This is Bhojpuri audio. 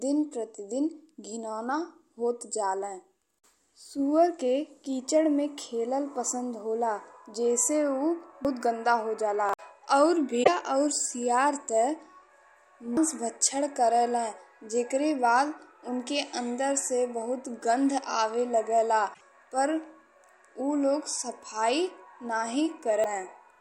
दिन प्रतिदिन घिनौना होत जाला। सुअर के कीचड़ में खेलल पसन्द होला जइसे ऊ बहुत गंदा हो जाला अउर भेड़िया अउर सियार ते मांस भक्षण करेला। जेकरे बाद ओनके अंदर से बहुत गंध आवे लागेला पर ऊ लोग सफाई नहीं करेला।